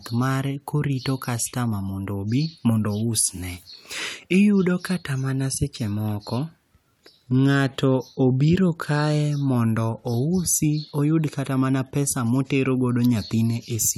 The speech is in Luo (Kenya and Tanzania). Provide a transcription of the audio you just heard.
mare korito customer mondo obi ousne. Iyudo kata mana seche moko ng'ato obiro kae mondo ousi iyud kata mana pesa motero godo nyathine e